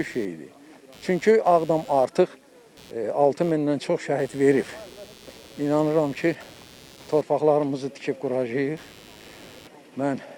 şeydir. Çünki Ağdam artıq 6000-dən e, çox şəhid verib. İnanıram ki, torpaqlarımızı tikib quracağıq. Mən